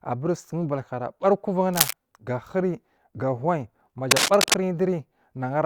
abur gun butukara bari koban na ga huri ga hoyi maja a boriku rin duri nagu